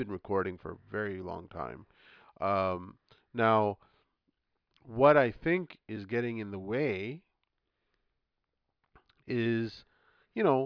been recording for a very long time. Um, now, what I think is getting in the way is, you know,